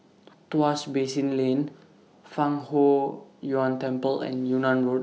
Tuas Basin Lane Fang Huo Yuan Temple and Yunnan Road